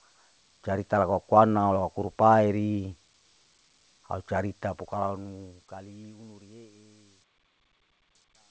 carita loko aku anau, loko aku rupai ri, au carita pokalawanu kali unuriee, ite